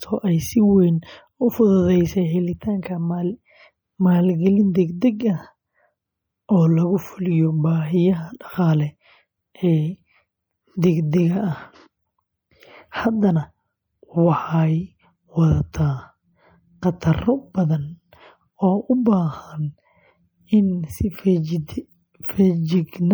ay si weyn u fududeysay helitaanka maalgelin degdeg ah oo lagu fuliyo baahiyaha dhaqaale ee degdegga ah, haddana waxay wadataa khataro badan oo u baahan in si feejigan